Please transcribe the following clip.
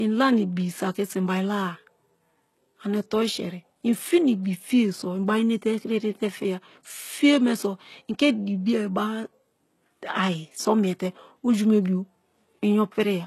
i la-a na ibisaki so ibari lare ane toruseri i fina-ibi fiye so i bari inete eri-rite fiyal fiye me so i ke dikiye bo ayi so miete ojumebo bari inyo piriya